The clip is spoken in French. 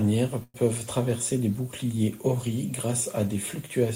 dernières peuvent traverser les boucliers Ori grâce à des fluctuations